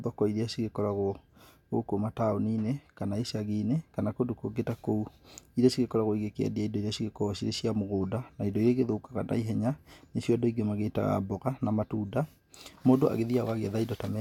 thoko iria cigĩkoragwa gũkũ mataũninĩ, kana icaginĩ, kana kũndũ kũngĩ ta kũu, iria cikoragwa cigĩkĩendia indo iria ciri cia mũgũnda na ingĩ nĩithũkaga na ihenya nĩcio andũ maingĩ magĩgĩtaga mboga, na matunda, mũndũ agĩthiaga agakĩetha